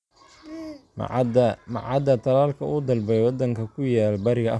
Ma cadda tallaalka uu dalbaday waddanka ku yaal Bariga